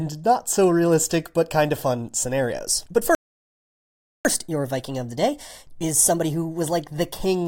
and not so realistic but kind of fun scenarios. But first, your Viking of the day is somebody who was like the king